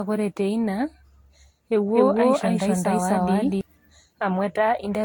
ore teina, epuo aisho intai sawadi, amu etaa